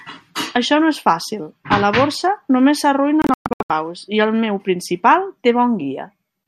Això no és fàcil; a la Borsa només s'arruïnen els babaus, i el meu principal té bon guia.